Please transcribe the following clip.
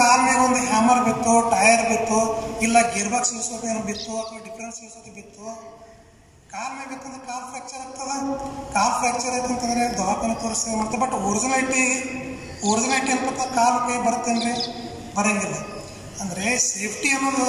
ಮ್ಯಾಗ ಒಂದು ಹ್ಯಾಮರ್ ಬಿತ್ತು ಟೈರ್ ಬಿತ್ತು ಇಲ್ಲ ಗೇರ್ ಬಾಕ್ಸ್ ಇಳಿಸೋದು ಏನೋ ಬಿತ್ತು ಅಥವಾ ಡಿಫ್ರೆನ್ಸ್ ಇಳಿಸೋದು ಬಿತ್ತು ಮೇಲೆ ಬಿತ್ತಂದ್ರೆ ಕಾರ್ ಫ್ರ್ಯಾಕ್ಚರ್ ಆಗ್ತದೆ ಕಾರ್ ಫ್ರ್ಯಾಕ್ಚರ್ ಆಯ್ತು ಅಂತಂದರೆ ದವಾಖಾನೆ ತೋರಿಸ್ತೇವೆ ಮಾಡ್ತೇವೆ ಬಟ್ ಒರಿಜಿನಾಲಿಟಿ ಕೋರ್ಡಿನೇಟ್ ಇರ್ಬೇಕು ಕಾಲು ಕೈ ಬರುತ್ತೇನ್ರಿ ಬರೋಂಗಿಲ್ಲ ಅಂದರೆ ಸೇಫ್ಟಿ ಅನ್ನೋದು